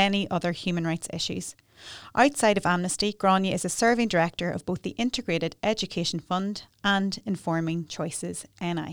many other human rights issues. Outside of Amnesty, Grania is a serving director of both the Integrated Education Fund and Informing Choices NI.